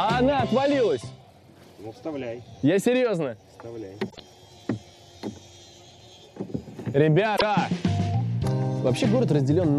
А она отвалилась. Ну, вставляй. Я серьезно? Вставляй. Ребята! Вообще город разделен